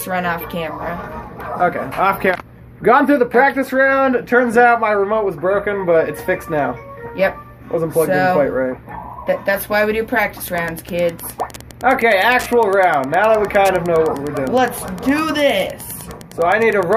run off camera. Okay, off camera. Gone through the practice round. It turns out my remote was broken, but it's fixed now. Yep. Wasn't plugged so, in quite right. that's why we do practice rounds, kids. Okay, actual round. Now that we kind of know what we're doing. Let's do this. So I need to run